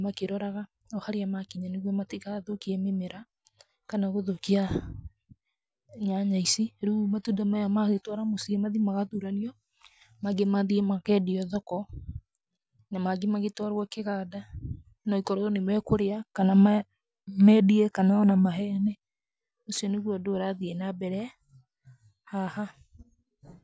makĩroraga o harĩa maakinya nĩguo matigathũkie mimera, kana gũthũkia nyanya ici. Rĩu matunda maya magĩtwarwo mũciĩ, mathi magathuranio. Mangĩ mathiĩ makeendio thoko, na mangĩ magĩtwarwo kĩganda, no ĩkorwo nĩ mekũria, kana meendie kana o na maheane. Ũcio nĩguo ũndũ ũrathiĩ nambere haha.